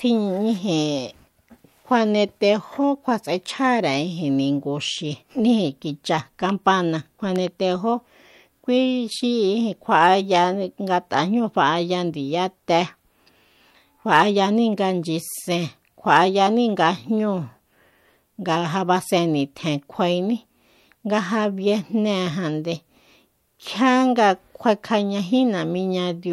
tjin ijin kjune tejó kjua s'echjare ijin ninguxi ijin kicha kampana kjuane tejó kui xi ijin kjua'aya nga tajñú fa'aya ndiyate fa'ayani nga nchyisen kjua'ayaní nga jñúu nga ja basen nitjen kjuaení nga ja viejnéjande kjia nga kjuakañají namiña diu